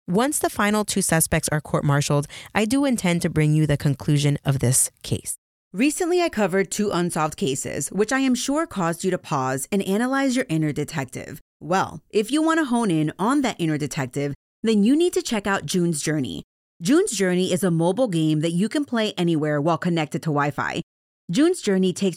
Once the final two suspects are court martialed, I do intend to bring you the conclusion of this case. Recently, I covered two unsolved cases, which I am sure caused you to pause and analyze your inner detective. Well, if you want to hone in on that inner detective, then you need to check out June's Journey. June's Journey is a mobile game that you can play anywhere while connected to Wi Fi. June's Journey takes